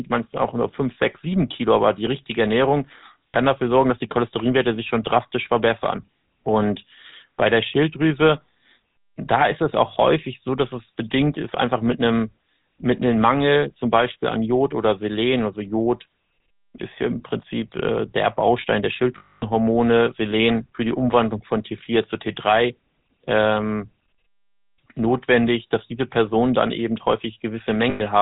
manchmal auch nur 5, 6, 7 Kilo. Aber die richtige Ernährung kann dafür sorgen, dass die Cholesterinwerte sich schon drastisch verbessern. Und bei der Schilddrüse, da ist es auch häufig so, dass es bedingt ist einfach mit einem mit einem Mangel zum Beispiel an Jod oder Selen, also Jod ist ja im Prinzip äh, der Baustein der Schilddrüsenhormone Selen für die Umwandlung von T4 zu T3 ähm, notwendig, dass diese Personen dann eben häufig gewisse Mängel